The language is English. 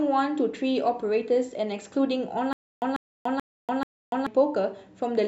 one to three operators and excluding online poker from the